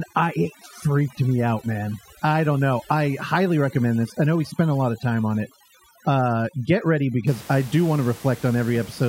i it freaked me out man i don't know i highly recommend this i know we spent a lot of time on it uh get ready because i do want to reflect on every episode